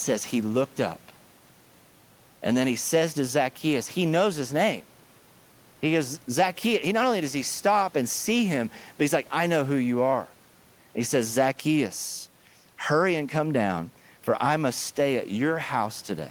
says he looked up. And then he says to Zacchaeus, he knows his name. He goes, Zacchaeus, he not only does he stop and see him, but he's like, I know who you are. And he says, Zacchaeus, hurry and come down for I must stay at your house today.